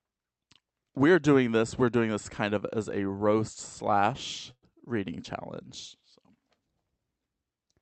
we're doing this, we're doing this kind of as a roast slash reading challenge. So.